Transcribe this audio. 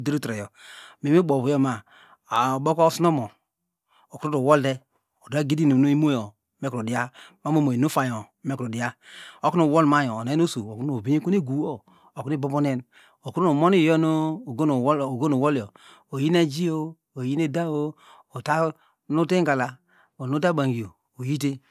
udertreyo minwibovioma boko osmomo ukrutuwole udatagidivnirm nu innoyo ekrudia mormo inumnu ufaniya krudia okuniurobrayo onamyomeuey oso okwruru oveyenlewon eguwo okunu ibobonen okon nu omoniyo onu ugo nu ugomu nolio oyin ejiyo oyin edao utanute ngala nute ebangio uyite